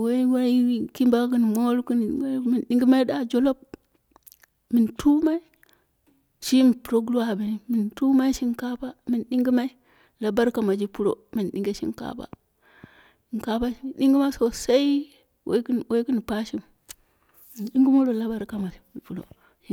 min dingimai da jolof min tumai, shimi puroguru a bini min tumai, shinkafa min ɗingemai, la barka ma ji puro min ɗinge shinkafa shinkafa min ɗingimai sasai woi gin pashiu, min ɗingimoro la barka ma ji puro,